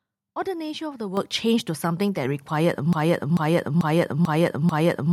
or the nature of the work changed to something that required more